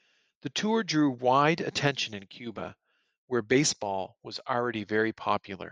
The tour drew wide attention in Cuba, where baseball was already very popular.